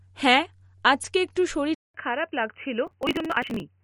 হ্যাঁ আজকে একটু শরীরটা খারাপ লাগছিলো ঐ জন্য আসিনি